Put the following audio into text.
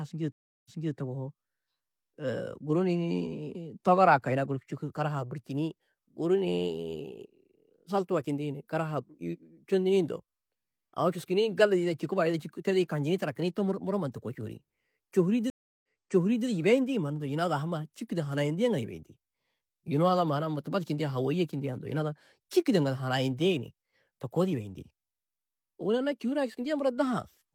su njîde toguhoo, guru ni tôgoraa kaa yina guru čûku karaha-ã bûrčini, guru ni soltua čindi karaha-ã čunniĩ, aũ čusčinĩ gali di yida čî, kubaa yida čî tarakinĩ to muro, muro mannu to koo čôhuri-ĩ. Čô huri-ĩ didi yibeyindĩ mannu yina ada ha mannu čîkido hanayindĩ ŋadu yibeyindi, yina ada motobat čindĩ hawaîe čindiã čîkide ŋadu hanayindi, to koo di yibeyindi. Ôwonni anna čôhure-ã čusčindiã mura daha-ã,